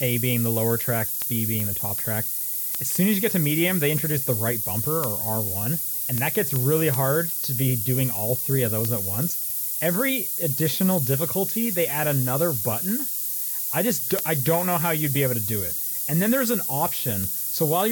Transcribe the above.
A being the lower track, B being the top track. As soon as you get to medium, they introduce the right bumper or R1, and that gets really hard to be doing all three of those at once. Every additional difficulty, they add another button. I just do, I don't know how you'd be able to do it. And then there's an option. So while you're